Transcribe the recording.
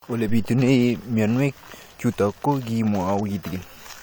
Ole pitune mionwek chutok ko kimwau kitig'�n